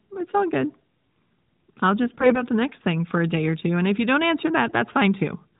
it's all good. I'll just pray about the next thing for a day or two. And if you don't answer that, that's fine too.